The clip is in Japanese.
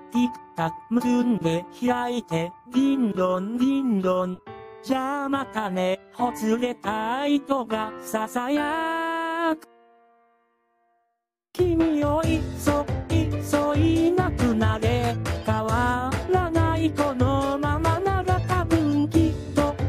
ティックタック結んで開いてリンドンリンドンじゃあまたねほつれた糸がささやく君を急